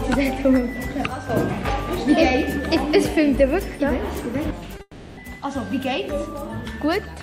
sie das gemacht? Also, wie geht's? Es, es filmt ja wirklich, ja? Also, wie geht's? Gut.